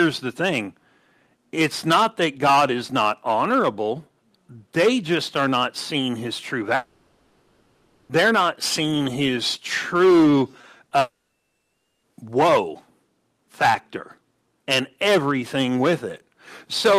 here's the thing it's not that God is not honorable, they just are not seeing his true They're not seeing his true woe factor and everything with it. So